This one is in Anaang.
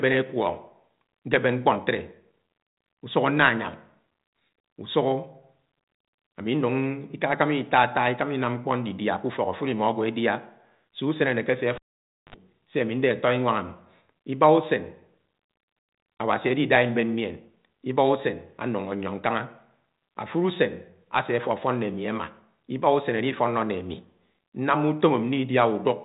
ekwóng, úsúhú ñña anyam usúhú ikámá inám ñkpọ ndidiá ké úfọn Se áme ndé atọ inwang ibáháúsén Awasi alidáhá imbed ñyién, ibáhá usen añoñgo ñyọng ñkángá, áfúló usén ase afofón ke ami ámá ibáhá usén alifónó ne amé. Námá utom nlidiaha údúk